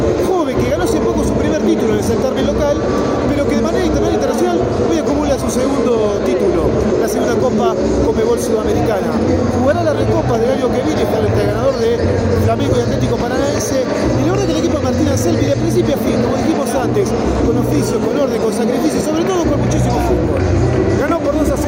gol Sudamericana. Jugará la recopa del año que viene el ganador de Flamengo y Atlético Paranaense. Y la verdad que el equipo de Martín de principio a fin, como dijimos antes, con oficio, con orden, con sacrificio, sobre todo con muchísimo fútbol. Ganó por 2 a